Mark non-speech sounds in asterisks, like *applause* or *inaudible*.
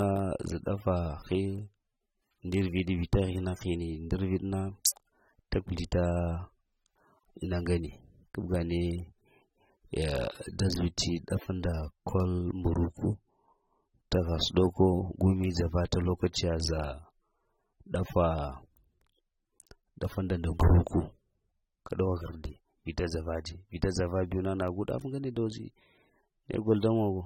zeɗ ɗafa həyu ndər viɗi vita hena hini ndər viɗ na *noise* ta kuslita ina ŋane. Tabga neyə yah da zuti ɗafu nda kol mbruku taha səɗoko gumi java t lokaciya za ɗata ɗafu nda nda mbruku kəɗawo ghridi, vita dza va dzi vita dzava biyu na nagu ɗafa ŋane doziyi ne golo da mono